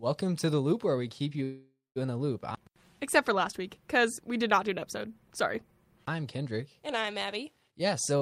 Welcome to the loop where we keep you in the loop. I- Except for last week, because we did not do an episode. Sorry. I'm Kendrick. And I'm Abbey. Yeah, so